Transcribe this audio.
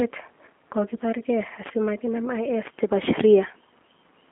kokiparkei asimakinam IS chepo Shria